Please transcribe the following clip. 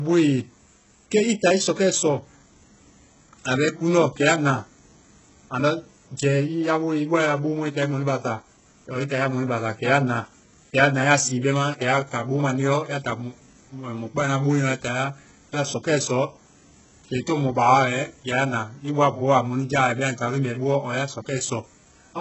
booe ye. Kɛ i ta i sɔkɛ sɔ, a bɛ i sɔ, bena i kuŋndɔ, a ndɔ jɛ, i ya booe-i bɔa ya bo muɔ i ta i ya mɔɛ nu basaa ɔɔ i ta i ya mɔnu basa. Kɛ ya na ya sii bɛma kɛ ya ta bo mande yɔ, mɔ kpɛma nua bo ɔ, ya ta ya sɔkɛ sɔ. Kɛ i tɔŋ mɔ ba wa wɛ. Kɛ ya na, i bɔa bɔuwa mlonu ja bɛma jafeŋ bɛ i boɔ ɔɔ ya sɔkɛ sɔ.